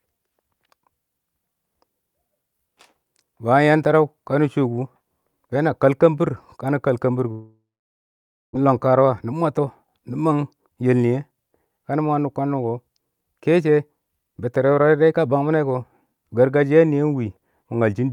wangɪn yantaraʊ ka nɪ shɔ kʊ, bɛ na kal kɛmbɪr, ka nɪ kal kəmbir long kərʊwə mwatɔ, nɪ mang yɛl nɪyɛ kʊ, kanɪ mang nɪ kwandɔ kɔ kɛshɛ bettere yɔrɔb dɛ bɛ kɔ, ɪng wɪ,bɪ ngal shɪn